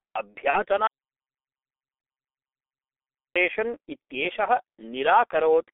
अभ्याचनां football federation इत्येषः निराकरोत्